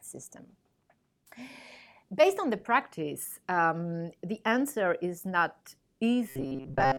system? based on the practice, um, the answer is not easy, but